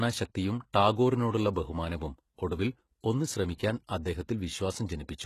പ്രേരണാശക്തിയും ടാഗോറിനോടുള്ള ബഹുമാനവും ഒടുവിൽ ഒന്നു ശ്രമിക്കാൻ അദ്ദേഹത്തിൽ വിശ്വാസം ജനിപ്പിച്ചു.